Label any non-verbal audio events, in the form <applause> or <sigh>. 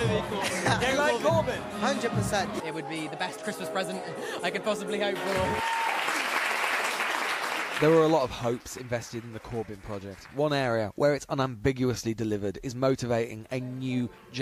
Corbyn. <laughs> Jeremy Corbyn. 100%. It would be the best Christmas present I could possibly hope for. There were a lot of hopes invested in the Corbyn project. One area where it's unambiguously delivered is motivating a new